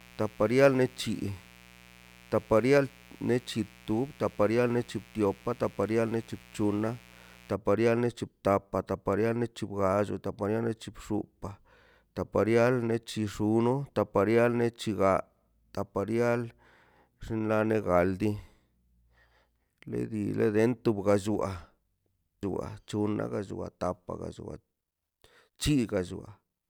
tapa rial mechi tapa rial mechi tub tapa rial mechi tapaꞌ tapa rial mechi bc̱honaꞌ tapa rial mechi btapa tapa rial mechi wallo tapa tapa rial mechi bxupaꞌtapa rial mechi xuno tapa rial mechi ga tapa rial mechi xnaꞌ negaldi de di lento wa ballua dua chonnaꞌ ga llua gallua chingallua